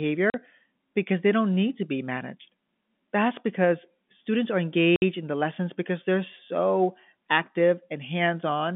behavior because they don't need to be managed. That's because students are engaged in the lessons because they're so active and hands on